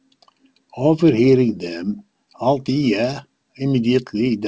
Overhearing them, Althaea immediately